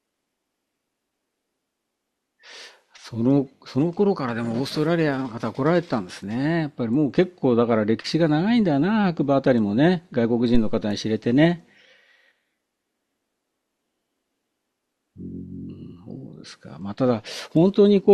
その、その頃からでもオーストラリアの方来られてたんですね。やっぱりもう結構だから歴史が長いんだな、白馬あたりもね、外国人の方に知れてね。うーん、そうですか。まあ、ただ、本当にこ